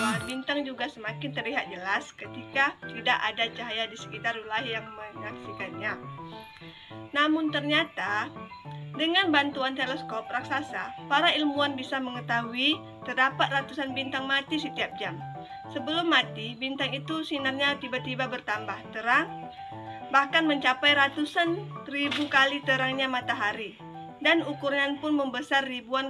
bintang juga semakin terlihat jelas ketika tidak ada cahaya di sekitar wilayah yang menyaksikannya. Namun ternyata, dengan bantuan teleskop raksasa, para ilmuwan bisa mengetahui terdapat ratusan bintang mati setiap jam. Sebelum mati, bintang itu sinarnya tiba-tiba bertambah terang bahkan mencapai ratusan ribu kali terangnya matahari, dan ukurannya pun membesar ribuan